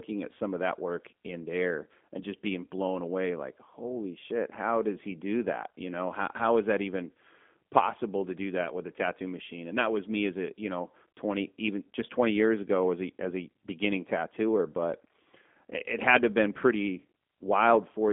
looking at some of that work in there and just being blown away like, holy shit, how does he do that? You know, how, how is that even possible to do that with a tattoo machine? And that was me as a, you know, 20, even just 20 years ago as a, as a beginning tattooer, but it had to have been pretty wild for